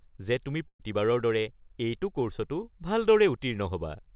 যে তুমি প্ৰতিবাৰৰ দৰে এইটো ক'ৰ্ছতো ভালদৰে উত্তীৰ্ণ হ'বা।